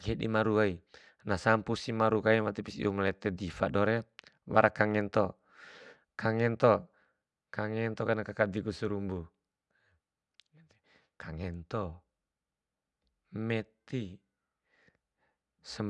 ake hidi maru kaim, na sampusi di maru kaim, watisi iomu lete difa dohore, wara kangeto kangento ka na kakadi ku sarumbu. Kangento, meti,